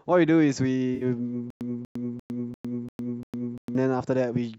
what we do is we both and then after that we